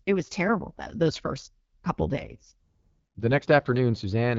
it was terrible that, those first couple days. The next afternoon, Suzanne